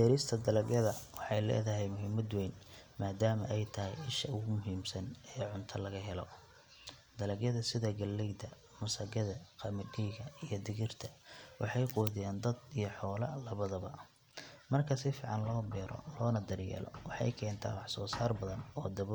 Beerista dalagyada waxay leedahay muhiimad weyn maadaama ay tahay isha ugu muhiimsan ee cunto laga helo. Dalagyada sida galleyda, masagada, qamadiga iyo digirta waxay quudiyaan dad iyo xoolo labadaba. Marka si fiican loo beero loona daryeelo, waxay keentaa wax soo saar badan oo dabooli